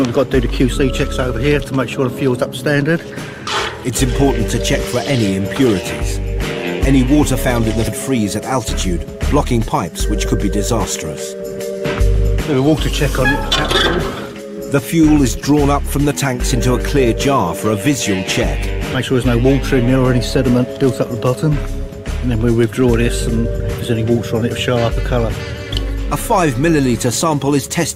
we've got to do the QC checks over here to make sure the fuel's up standard. It's important to check for any impurities. Any water found in the could freeze at altitude, blocking pipes, which could be disastrous. Do a water check on it. The fuel is drawn up from the tanks into a clear jar for a visual check. Make sure there's no water in there or any sediment built up the bottom. And then we withdraw this and if there's any water on it, it'll show up a colour. A 5 millilitre sample is tested